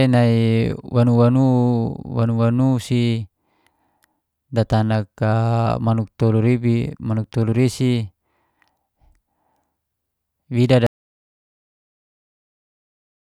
nai wanu-wanu wanu-wanu si datanak manuk tolur isi wida